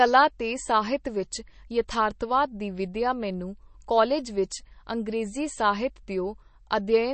ਕਲਾ ਤੇ ਸਾਹਿਤ ਵਿਚ ਯਥਾਰਥਵਾਦ ਦੀ ਵਿਦਿਆ ਮੈਨੂੰ ਕਾਲਿਜ ਵਿਚ ਅੰਗਰੇਜ਼ੀ ਸਾਹਿਤ ਦਿਓ ਅਧਿਅਨ